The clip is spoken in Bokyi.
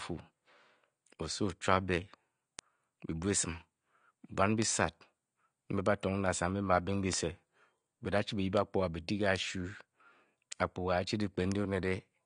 n|fu, osowo ochwap be byi-bwa esim Bwan byisat mbe ba-tong ne asa nyi ba-bing byise, byidachi byi-yip akpuga byi-ti ke kashu Akpaga anchi dgikpen ndyi onet